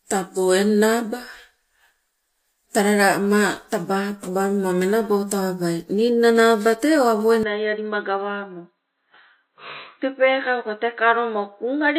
Tabo eng naaba talala ama taba atubalumo menabo tawabai, ninna naaba tee o awoi naialima gawotawamo tee peekauka tee kalomo kung